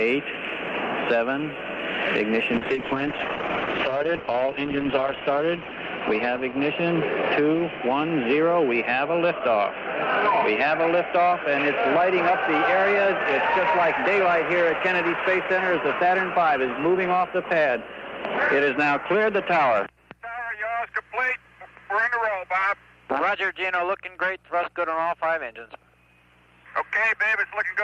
8, 7. Ignition sequence started. All engines are started. We have ignition. 2, 1, 0. We have a liftoff. We have a liftoff, and it's lighting up the area. It's just like daylight here at Kennedy Space Center as the Saturn V is moving off the pad. It has now cleared the tower. Roger, Gino, looking great. Thrust good on all five engines. Okay, babe, it's looking good